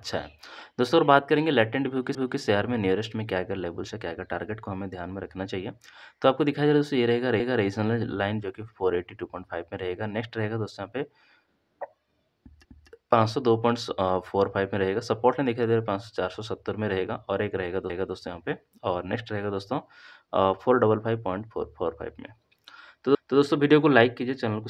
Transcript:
अच्छा है दोस्तों और बात करेंगे लेटेंट व्यू के शेयर में नियरेस्ट में क्या क्या लेवल से क्या क्या टारगेट को हमें ध्यान में रखना चाहिए तो आपको दिखाया जाए दोस्तों ये रहेगा रीजनल लाइन जो कि फोर में रहेगा नेक्स्ट रहेगा दोस्तों यहाँ पे पाँच सौ दो पॉइंट फोर फाइव में रहेगा सपोर्ट लाइन दिखाई दे रहा है पाँच सौ चार सौ सत्तर में रहेगा और एक रहेगा दोस्तों यहाँ पे और नेक्स्ट रहेगा दोस्तों four double five point four four five में तो दोस्तों वीडियो को लाइक कीजिए चैनल को